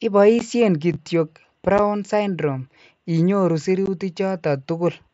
Ipoisien kityok 'brown syndrome inyoru sirutichoton tugul.